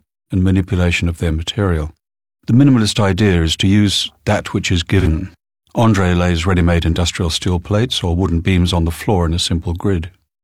and manipulation of their material. The minimalist idea is to use that which is given. Andre lays ready made industrial steel plates or wooden beams on the floor in a simple grid.